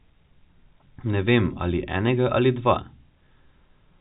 Ne vem, ali enega ali dva.